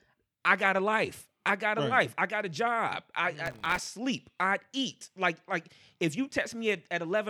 I got a life. I got a right. life. I got a job. I, mm. I, I sleep. I eat. Like like if you text me at, at eleven